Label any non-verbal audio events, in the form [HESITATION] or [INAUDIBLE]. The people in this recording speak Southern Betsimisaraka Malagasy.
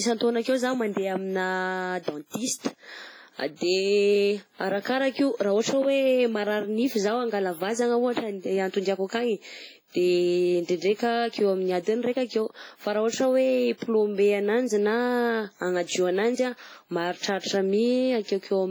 isan-taona akeo zaho mande amina dentiste, de [HESITATION] arakaraka io ra ohatra hoe marary nisy zaho angala vazana ohatra ny anton-diako de ndraindraika akeo adin'ny raika akeo, fa ra ohatra hoe hi-plombe agnanjy na agnadio agnanjy maharitraritra amy akeokeo